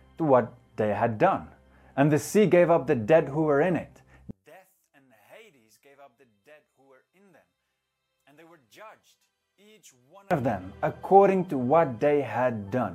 to what they had done. And the sea gave up the dead who were in it. Death and Hades gave up the dead who were in them. And they were judged, each one of them, according to what they had done.